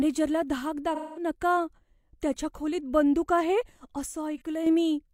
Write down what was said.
मॅनेजरला धाक दाखवू नका. त्याच्या खोलीत बंदूक आहे असं ऐकलंय मी.